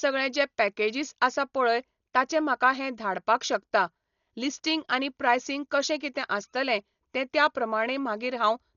सगळें जें पॅकेजीस आसा पळय ताचे म्हाका हें धाडपाक शकता, लिस्टींग आनी प्रायसींग कशें कितें आसतलें तें त्या प्रमाणे मागीर हांव